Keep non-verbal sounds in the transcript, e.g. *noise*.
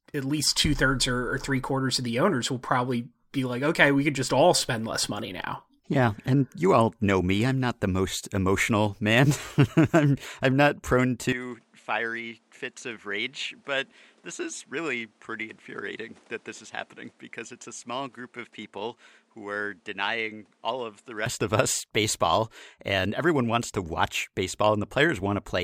at least two thirds or, or, three quarters of the owners will probably be like, okay, we could just all spend less money now. Yeah, and you all know me. I'm not the most emotional man. *laughs* I'm I'm not prone to fiery fits of rage, but this is really pretty infuriating that this is happening because it's a small group of people who are denying all of the rest of us baseball and everyone wants to watch baseball and the players want to play